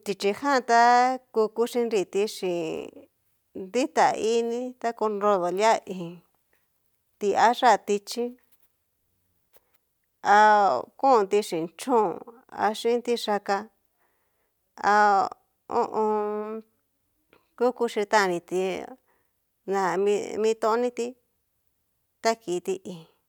tichí jan tá kukuxhióti xhin dita ini ta konrodo lia íin, tiayá tichí ha konti xhín chón ha chin tiyáka ha ho o on. ku kuchitan nriti na mi mitoniti ta kiti íin.